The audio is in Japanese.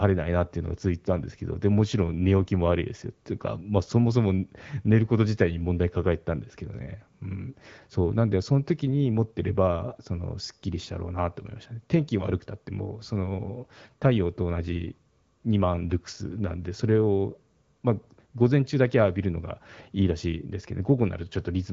晴れないなっていうのが続いてたんですけど、でもちろん寝起きも悪いですよ。っていうか、まあそもそも寝ること自体に問題抱えてたんですけどね。うん。そう。なんで、その時に持ってれば、その、すっきりしたろうなと思いましたね。天気悪くたっても、その、太陽と同じ2万ルクスなんで、それを、まあ、午前中だけ浴びるのがいいらしいんですけど、ね、午後になるとちょっとリズ